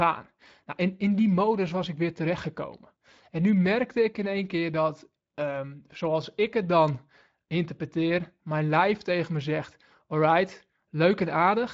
gaan. Nou, en in die modus was ik weer terechtgekomen. En nu merkte ik in één keer dat, ehm, zoals ik het dan interpreteer, mijn lijf tegen me zegt: alright, leuk en aardig,